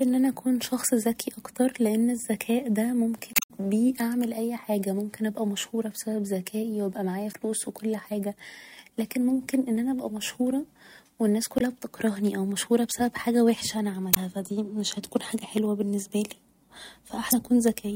ان أنا أكون شخص ذكي اكتر لان الذكاء ده ممكن بيه اعمل اي حاجة ممكن أبقى مشهورة بسبب ذكائي و أبقى معايا فلوس و كل حاجة لكن ممكن أن أنا أبقى مشهورة والناس كلها بتكرهني او مشهورة بسبب حاجة وحشة أنا عملتها ف دي مش هتكون حاجة حلوة بالنسبالي ف احسن أكون ذكية